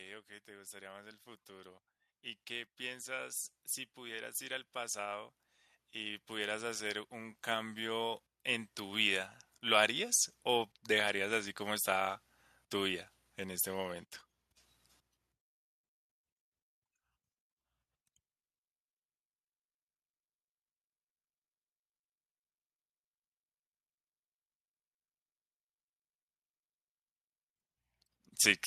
ok, te gustaría más el futuro. ¿Y qué piensas si pudieras ir al pasado y pudieras hacer un cambio en tu vida? ¿Lo harías o dejarías así como está tu vida en este momento? Sí,